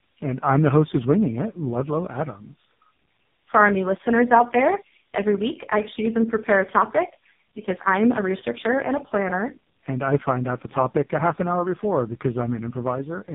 And I'm the host who's winging it, Ludlow Adams. For our new listeners out there, every week I choose and prepare a topic because I'm a researcher and a planner. And I find out the topic a half an hour before because I'm an improviser